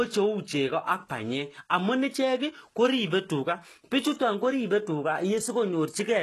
cheu chego ak banyek amun ichek ii koribe tuga bichuton koribe tuga sikonyorchikee